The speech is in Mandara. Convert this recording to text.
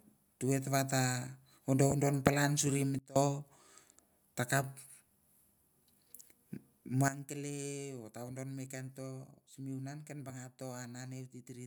tuvet wata wodowodon palan shuri mito takap moang kelei or tawodon me ken to simunana ken banga to an nanei wititir